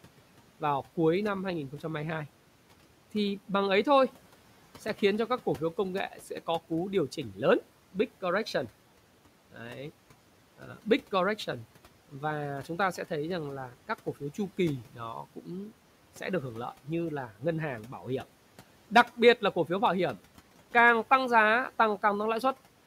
vào cuối năm 2022. Thì bằng ấy thôi sẽ khiến cho các cổ phiếu công nghệ sẽ có cú điều chỉnh lớn, big correction. Đấy. Uh, big correction và chúng ta sẽ thấy rằng là các cổ phiếu chu kỳ nó cũng sẽ được hưởng lợi như là ngân hàng, bảo hiểm. Đặc biệt là cổ phiếu bảo hiểm càng tăng giá, tăng càng tăng lãi suất